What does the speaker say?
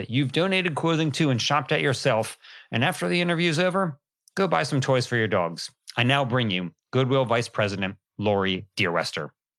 that you've donated clothing to and shopped at yourself. And after the interview's over, go buy some toys for your dogs. I now bring you Goodwill Vice President Lori Dearwester.